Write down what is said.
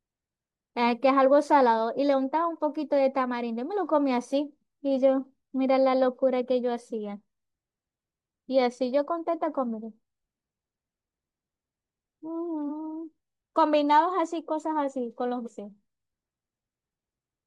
ah, que es algo salado, y le untaba un poquito de tamarindo. Y me lo comí así. Y yo, mira la locura que yo hacía. Y así yo contenta conmigo. Mm. Combinados así, cosas así, con los dulces.